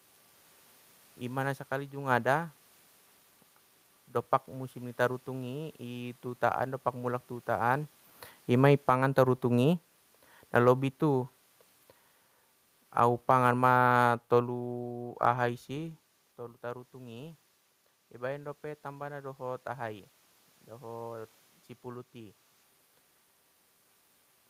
ima nasakali jungada, dompak musing tarutung i tu huta an dompak mulak tu huta an, ima i pangan tarutung i malobi tu au pangan ma tolu aha isi! Tolu tarutung i ibaen dope tambana dot ahai isi dohot sipuluti.